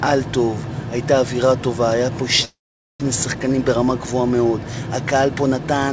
טוב, הייתה אווירה טובה, היה פה שני שחקנים ברמה גבוהה מאוד, הקהל פה נתן